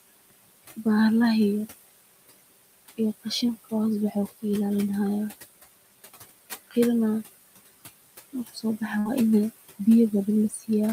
,bahallah iyo qashink ka hoos baxe uu ka ilaalin hayaa. Qira neh markuu soo baxayo waa in biya badan la siyaa